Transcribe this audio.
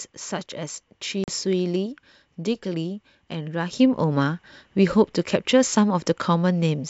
such as Chee Swee Lee Dick Lee and Rahim Omar we hope to capture some of the common names